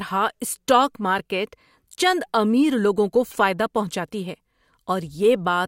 طرح stock market چند امیر لوگوں کو فائدہ پہنچاتی ہے اور یہ بات